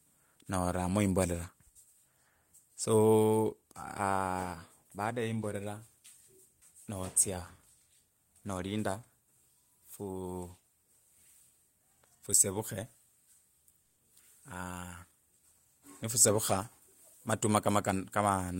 nolinda fu- fu- fusevukhe aaah nifusevukha matuma. Kama ka kama na